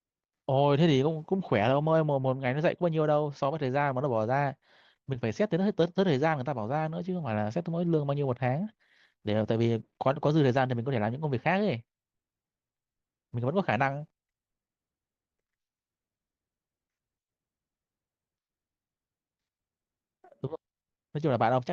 ôi thế thì cũng cũng khỏe đâu ông ơi, một một ngày nó dạy có bao nhiêu đâu so với thời gian mà nó bỏ ra. mình phải xét tới tới, tới thời gian người ta bảo ra nữa chứ không phải là xét tới mỗi lương bao nhiêu một tháng để tại vì có có dư thời gian thì mình có thể làm những công việc khác ấy mình vẫn có khả năng đúng nói chung là bạn ông chắc